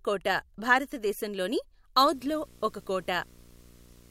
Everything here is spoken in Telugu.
కోట భారతదేశంలోని ఔధ్ లో ఒక కోట.